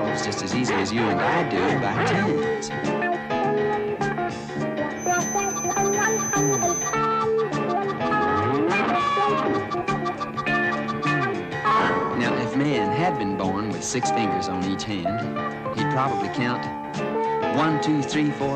just as easy as you and I do by 10s. six fingers on each hand. He'd probably count one, two, three, four,